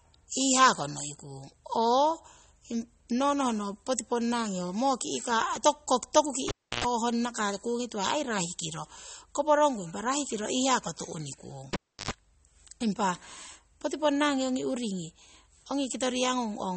iihaa ko ngoikung oo no nohno poti ponnangi ho moo ki'kah toku ki'kah ho honna kah aii rahikiro koporongku rahikiro impa iihaa ko tu'nikung. Impa poti ponnangi ongi uuringi ongi kitoriyangung ong